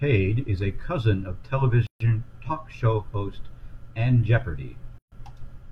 Haid is a cousin of television talk show host and Jeopardy!